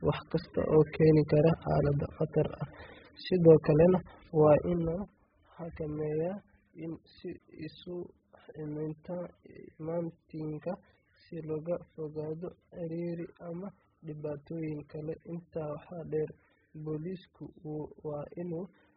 wax kasta oo keeni kara xaalad khatar ah, sidoo kalena waa inuu xakameeyaa isu imaatinka si looga fogaado ciriiri ama dhibaatooyin kale. Intaa waxaa dheer, boolisku waa inuu